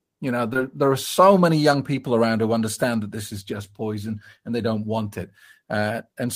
you know there there are so many young people around who understand that this is just poison and they don't want it, uh, and